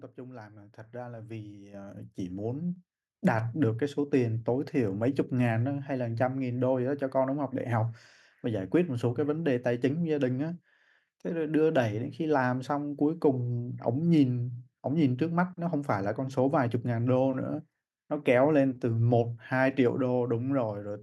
tập trung làm là thật ra là vì ờ, chỉ muốn đạt được cái số tiền tối thiểu mấy chục ngàn đó, hay là trăm nghìn đô gì đó cho con ông học đại học và giải quyết một số cái vấn đề tài chính của gia đình á thế rồi đưa đẩy đến khi làm xong cuối cùng ổng nhìn ổng nhìn trước mắt nó không phải là con số vài chục ngàn đô nữa nó kéo lên từ một hai triệu đô đúng rồi rồi